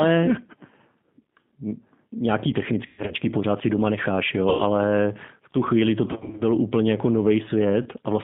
Hele, nějaký technický hračky pořád si doma necháš, jo, ale v tu chvíli to pro mě byl úplně jako nový svět a vlastně